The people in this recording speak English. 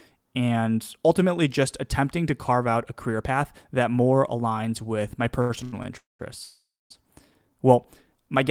and ultimately just attempting to carve out a career path that more aligns with my personal interests. Well, my